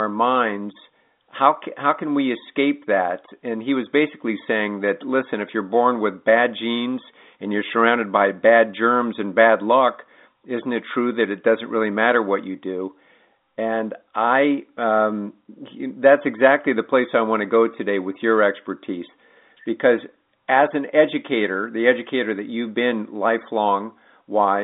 our minds. How, how can we escape that? And he was basically saying that, listen, if you're born with bad genes and you're surrounded by bad germs and bad luck, isn't it true that it doesn't really matter what you do? And I, um, that's exactly the place I want to go today with your expertise, because as an educator, the educator that you've been lifelong wise